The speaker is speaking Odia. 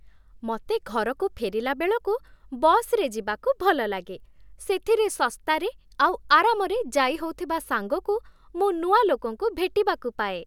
ମତେ ଘରକୁ ଫେରିଲାବେଳକୁ ବସ୍‌ରେ ଯିବାକୁ ଭଲଲାଗେ । ସେଥିରେ ଶସ୍ତାରେ ଆଉ ଆରାମରେ ଯାଇହଉଥିବା ସାଙ୍ଗକୁ ମୁଁ ନୂଆ ଲୋକଙ୍କୁ ଭେଟିବାକୁ ପାଏ